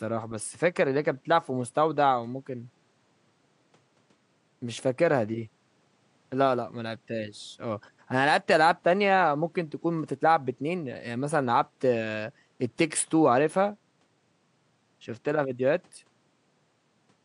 الصراحة بس فاكر اللي هي كانت بتلعب في مستودع وممكن مش فاكرها دي لا لا ما لعبتهاش اه انا لعبت العاب تانية ممكن تكون بتتلعب باتنين يعني مثلا لعبت التكس 2 عارفها شفت لها فيديوهات